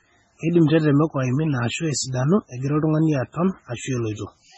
keidim tetemeko aimina ashuu asidanu egira oltung'ani aton ashuu eloito